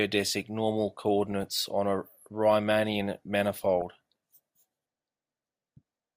geodesic normal coordinates on a Riemannian manifold.